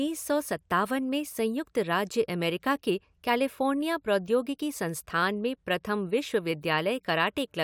सौ सत्तावन में संयुक्त राज्य अमेरिका के कैलिफ़ोर्निया प्रौद्योगिकी संस्थान में प्रथम विश्वविद्यालय कराटे क्लब